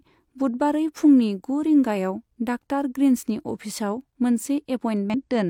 बुधबारै फुंनि गु रिंगायाव डाक्टार ग्रिन्सनि अफिसाव मोनसे एपयेन्टमेन्ट दोन।